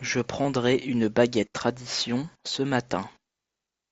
je prendrai une baguette tradition ce matin.